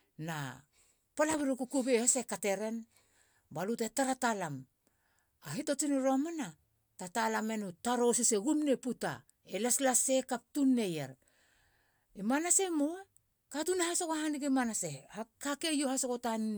na palabi ru kukubei hase kateren balute tara talem a hitotsiri romana tatala mena tarosis te gum ne puta. e las. las sei kap tun neier. I manasa. mua. katun i hasogo haniga. manasa i keio hasogo tanen